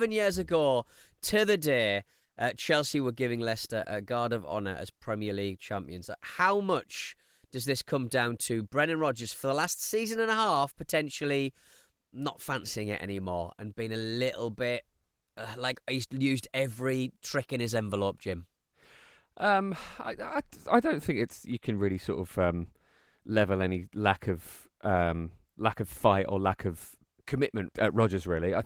years ago to the day, uh, Chelsea were giving Leicester a guard of honour as Premier League champions. How much does this come down to Brendan Rodgers for the last season and a half potentially not fancying it anymore and being a little bit uh, like he's used every trick in his envelope, Jim? Um, I, I, I, don't think it's you can really sort of um, level any lack of um, lack of fight or lack of commitment at Rodgers. Really, I